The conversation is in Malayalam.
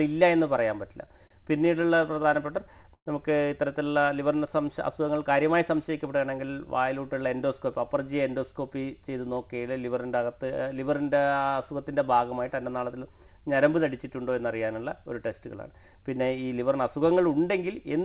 എന്ന് പറയാൻ പറ്റില്ല പിന്നീടുള്ള പ്രധാനപ്പെട്ട നമുക്ക് ഇത്തരത്തിലുള്ള ലിവറിന് സംശ അസുഖങ്ങൾ കാര്യമായി സംശയിക്കപ്പെടുകയാണെങ്കിൽ വായിലോട്ടുള്ള എൻഡോസ്കോപ്പി ജി എൻഡോസ്കോപ്പി ചെയ്ത് നോക്കിയാൽ ലിവറിൻ്റെ അകത്ത് ലിവറിൻ്റെ അസുഖത്തിൻ്റെ ഭാഗമായിട്ട് അന്നനാളത്തിൽ ഞരമ്പ് തടിച്ചിട്ടുണ്ടോ എന്നറിയാനുള്ള ഒരു ടെസ്റ്റുകളാണ് പിന്നെ ഈ ലിവറിന് അസുഖങ്ങൾ ഉണ്ടെങ്കിൽ